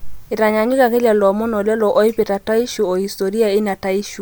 eitanyanyukaki lelo omon o lelo ooipirta tuaishu o hisoria ina tuaishu